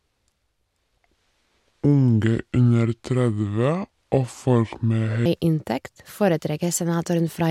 Unge under 30 og folk med høy inntekt foretrekker senatoren fra